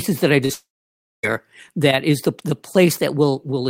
that I described earlier, that is the, the place that will will